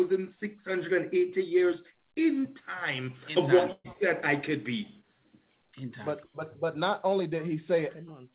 3,680 years in time in of time. what he said I could be. But but but not only did he say it, on,